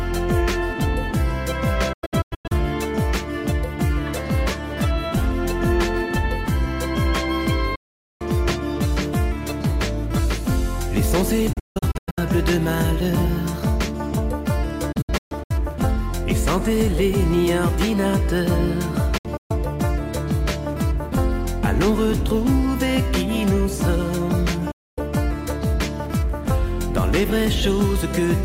Et portables de malheur Et sans télé ni ordinateur Allons retrouver qui nous sommes Dans les vraies choses que